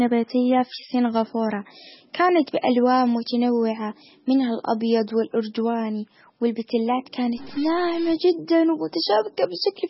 النباتية في سنغافورة. كانت بالوان متنوعة منها الابيض والارجواني والبتلات كانت ناعمة جدا شابكة بشكل